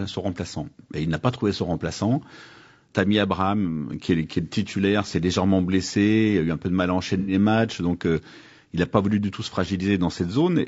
son remplaçant. Et il n'a pas trouvé son remplaçant. Tammy Abraham, qui est, le titulaire, s'est légèrement blessé, il a eu un peu de mal à enchaîner les matchs, donc euh, il n'a pas voulu du tout se fragiliser dans cette zone.